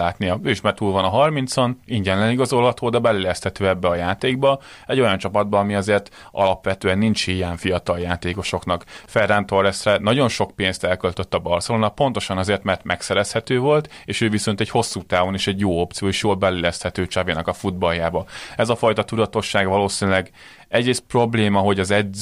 ellátnia. Ő is már túl van a 30-on, ingyen leigazolható, de belelesztető ebbe a játékba, egy olyan csapatban, ami azért alapvetően nincs ilyen fiatal játékosoknak. Ferran Torresre nagyon sok pénzt elköltött a Barcelona, pontosan azért, mert megszerezhető volt, és ő viszont egy hosszú távon is egy jó opció, és jól beleleszthető Csavénak a futballjába. Ez a fajta tudatosság valószínűleg egyrészt probléma, hogy az